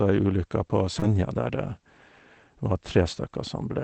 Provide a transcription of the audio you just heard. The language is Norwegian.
ei ulykke på Senja, der det var tre stykker som ble